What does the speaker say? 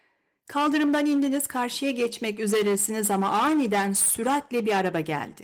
Kaldırımdan indiniz, karşıya geçmek üzeresiniz ama aniden süratle bir araba geldi.